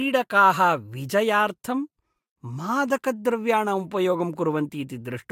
क्रीडकाः विजयार्थं मादकद्रव्याणाम् उपयोगं कुर्वन्ति इति दृष्ट्वा